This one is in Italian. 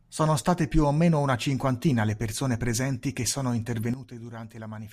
Sono state più o meno una cinquantina le persone presenti e che sono intervenute durante la